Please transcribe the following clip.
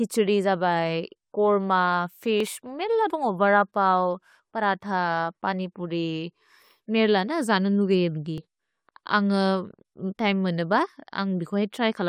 खिछ्दि जबै, कोर्म, फिश्। मेर ल दुन्गो वद पव्, परथ, पनि पुरि। मेर ल न जने नु गैयन् गि। अन्ग् तिमे म न ब, अन्ग् बिकोजै त्रै